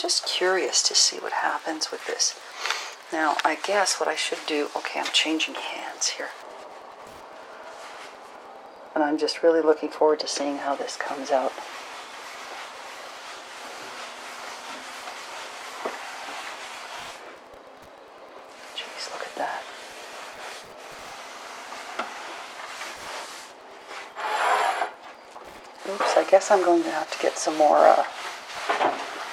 just curious to see what happens with this. Now, I guess what I should do... Okay, I'm changing hands here. And I'm just really looking forward to seeing how this comes out. that. Oops, I guess I'm going to have to get some more uh,